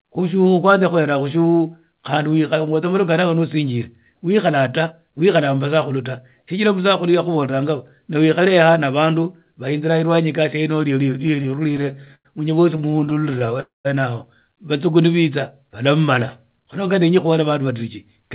Khutsu khana khena khutsu khande wikhaye umweza malwa khene yakha ni usingile khwikhala mu basakhulu ta chijira musakhulu ya khubolanga na wikhale yaha na bandu bayinzira elwanyi na ikasi na munye boso muhundulila hene hao basukhulu bitsa balamumala kho kha ndeyi khubola bandu badiriji